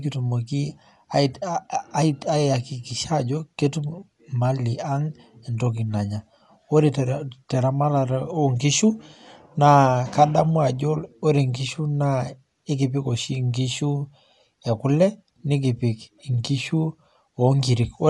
peekitumoki aiakikishaajo ketum imali ang' entoki nanya. Ore teramatare oonkishu naa kadamu ajo ore nkishu naa ekipik oshi nkishu e kule nikipik inkishu oonkiri.